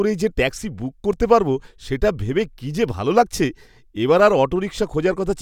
করেই যে taxi book করতে পারবো সেটা ভেবে কী যে ভালো লাগছে! এবার আর অটোরিক্শা খোঁজার কথা